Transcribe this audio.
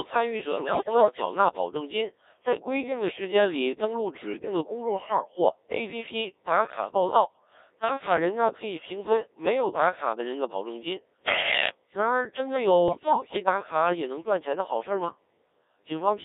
参与者呢都要缴纳保证金，在规定的时间里登录指定的公众号或 A P P 打卡报到。打卡人呢可以平分没有打卡的人的保证金。然而，真的有早起打卡也能赚钱的好事吗？警方披